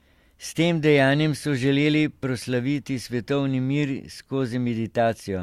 S tem dejanjem so želeli proslaviti svetovni mir skozi meditacijo.